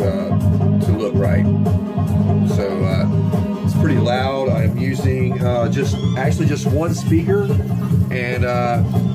uh, to look right. So uh, it's pretty loud. I'm using uh, just actually just one speaker and uh,